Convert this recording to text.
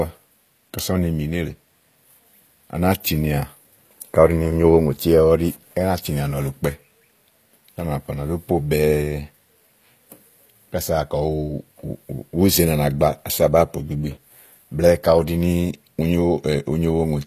ása ú ne mì nélèe à nàáa tìnìà kàɖi unyowoŋòti ɔwɔ ɖi yá à nàáa tìnìà nì ɔ̀lùkpɛ úni à nà zó po bɛ̀ɛ kása kayi ùú zèe nànà gbàa ása bàáa po gbigbi blɛ̀ɛ ka ù ɖi ni unyowoŋòti